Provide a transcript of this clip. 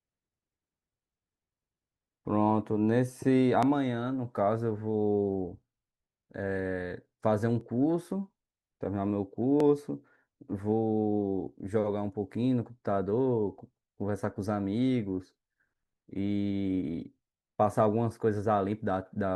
Pronto, nesse amanhã, no caso, eu vou é, fazer um curso, terminar meu curso, vou jogar um pouquinho no computador, co- conversar com os amigos. e passar algumas coisas a limpo da,